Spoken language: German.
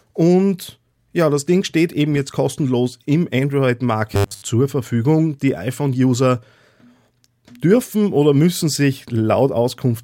Und ja, das Ding steht eben jetzt kostenlos im Android Market zur Verfügung. Die iPhone-User dürfen oder müssen sich laut Auskunft